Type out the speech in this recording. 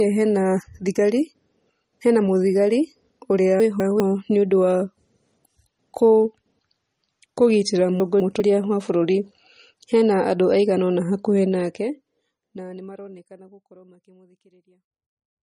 hena thigari, hena mũthigari ũrĩa wĩho nĩũdũ wa kũgitĩra mũtongoria wa bũrũri. Hena andũ aigana ũna hakuhĩ nake na nĩmaronekana gũkorwo makĩmũthikĩrĩria.